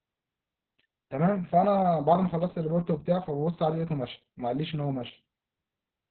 تمام فانا بعد ما خلصت الريبورت وبتاع فببص عليه لقيته مشى ما قاليش ان هو مشى